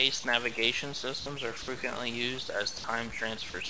navigation systems are frequently used as time transfer